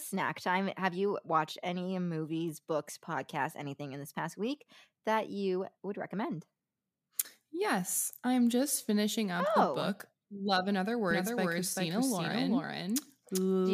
snack time. Have you watched any movies, books, podcasts, anything in this past week that you would recommend? Yes, I'm just finishing up oh. the book Love in Other Words by Christina Lauren. Love. Do